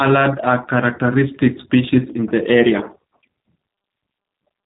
mallard are characteristic species in the area.